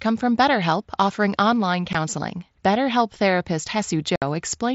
come from BetterHelp offering online counseling. BetterHelp therapist Hesu Joe explains